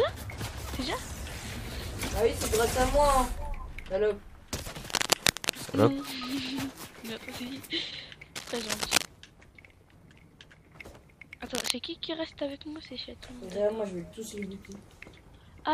Déjà Ah oui, c'est grâce à moi. Hein. Salope. Salope. Très gentil. Attends, c'est qui qui reste avec moi ces chatons moi, je vais tous les buter.